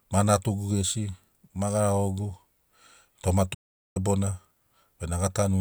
ma natugu gesi ma ma garagogu toma sebona benamo ga tanuni